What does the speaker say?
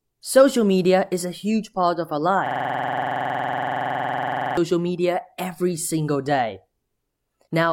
social media is a huge part of our life. social media every single day. Now,